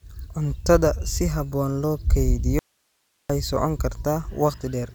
Cuntada si habboon loo kaydiyo waxay socon kartaa waqti dheer.